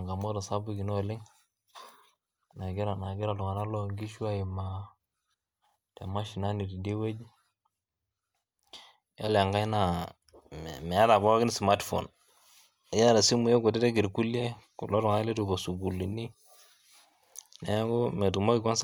changamoto sapuk ina oleng nagira ltunganak loo inkishu aimaa te emashinani tedie weji, iyolo enkae naa meeta pookin smartphone ieta simuii kututik irkule kulo tunganak letu epo sukulini, naaku metumoki kwansa